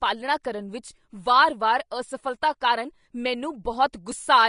ਪਾਲਣਾ ਕਰਨ ਵਿੱਚ ਵਾਰ ਵਾਰ ਅਸਫ਼ਲਤਾ ਕਾਰਨ ਮੈਨੂੰ ਬਹੁਤ ਗੁੱਸਾ ਆ